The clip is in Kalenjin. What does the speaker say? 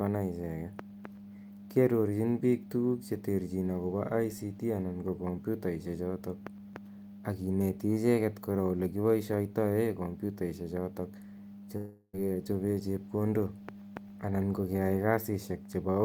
konai icheget. Kiarorchin piik tuguuk che terchin akopa ICT anan ko kompyutaishechotok ak kineti icheget kora ole kipaishaitae kompyutaishechotok che kechope chepkondok anan ko ke yae kasishek chepo